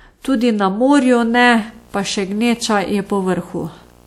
Tudi na morju ne, pa še gneča je povrhu.